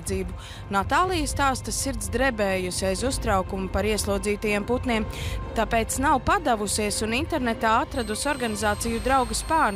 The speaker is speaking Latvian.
palīdzību. Natālija stāsta sirds drebējusi aiz uztraukumu par ieslodzītajiem putniem, tāpēc nav padavusies un internetā atradusi organizāciju draugas pārns.